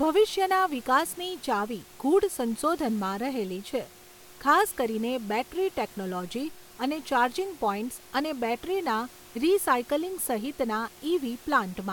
ભવિષ્યના વિકાસની ચાવી ગૂઢ સંશોધનમાં રહેલી છે, ખાસ કરીને બૅટરી ટેકનોલોજી અને ચાર્જિંગ પૉઇન્ટ્સ અને બૅટરીના રીસાઇકલિંગ સહિતના ઇ.વી. પ્લાન્ટમાં.